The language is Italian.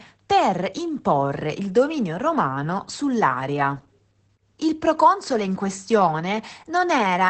per imporre il dominio romano sull'area il proconsole in questione non era